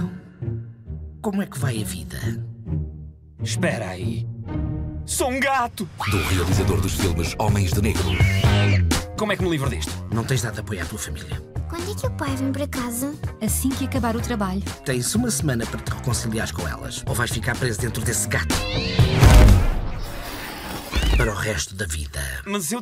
como é que vai a vida? Espera aí. Sou um gato! Do realizador dos filmes Homens de Negro. Como é que me livro disto? Não tens nada a apoiar a tua família. Quando é que o pai vem para casa? Assim que acabar o trabalho. Tens uma semana para te reconciliar com elas, ou vais ficar preso dentro desse gato. Para o resto da vida. Mas eu